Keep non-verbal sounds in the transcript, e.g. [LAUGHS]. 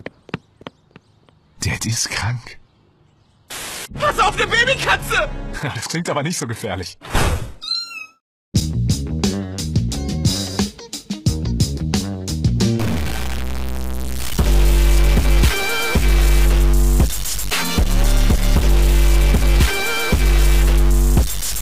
Daddy ist krank. Pass auf, eine Babykatze! [LAUGHS] Das klingt aber nicht so gefährlich.